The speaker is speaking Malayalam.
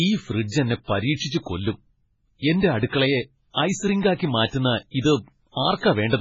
ഈ ഫ്രിഡ്ജ് എന്നെ പരീക്ഷിച്ച് കൊല്ലും. എന്റെ അടുക്കളയെ ഐസ് റിങ്കാക്കി മാറ്റുന്ന ഇത് ആർക്കാ വേണ്ടത്?